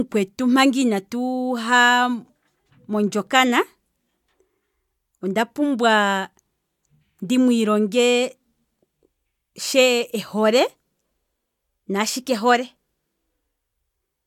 mum'kwetu manga inatu ha mondjokana, onda pumbwa ndi mwiilonge shi ehole naashi kehole,